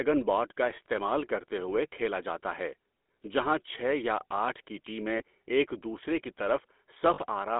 dragon boat کا استعمال کرتے ہوئے کھیلا جاتا ہے، جہاں چھ یا آٹھ کی ٹیمیں ایک دوسرے کی طرف صف آرا